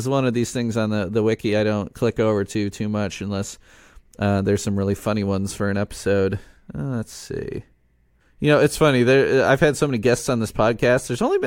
one of these things on the the wiki I don't click over to too much unless uh, there's some really funny ones for an episode. Uh, let's see. You know, it's funny. There, uh, I've had so many guests on this podcast. There's only been